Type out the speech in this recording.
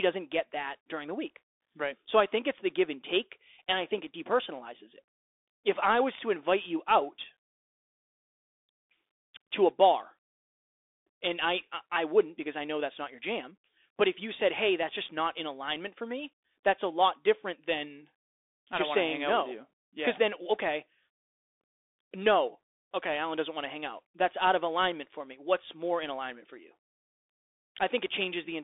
hmm. doesn't get that during the week. Right. So I think it's the give and take, and I think it depersonalizes it. If I was to invite you out to a bar and I I wouldn't because I know that's not your jam. But if you said, "Hey, that's just not in alignment for me," that's a lot different than just saying no. Because yeah. then, okay, no, okay, Alan doesn't want to hang out. That's out of alignment for me. What's more in alignment for you? I think it changes the